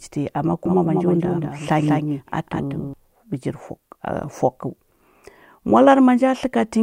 bijji tanyi ama ma njo nda tla nyi atə bijir fwakəu mwalari manja tləkati